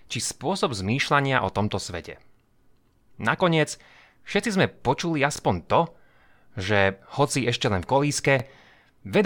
či spôsob zmýšľania o tomto svete. Nakoniec, všetci sme počuli aspoň to, že hoci ešte len v kolíske, veda